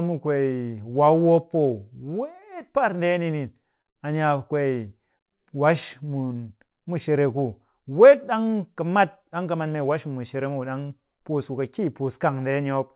mu kwee wau mop oh. Weet par ndeeni ni, a ni a kwee wash mun mushere ku weet ɗang ka mat, ɗang ka man mee wash mu mushere muw, ɗang puus ku ka ki puus kang ndeeni mop,